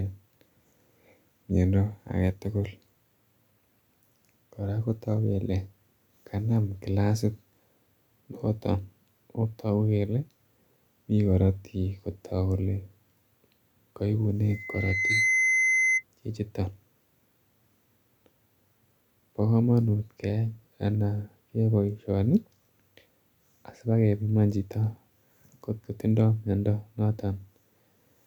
miondo age tugul. Kora ko tagu kele kanam kilasit noton ne tagu kole mi karatiik, kotak kole kaipunen karatiik yuton. Pa kamanut keyai poishoni asipakeminan chito ngot ko tindai miondo noton